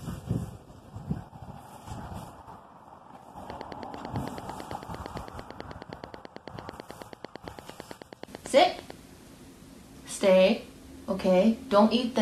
Sit. Stay. Okay, don't eat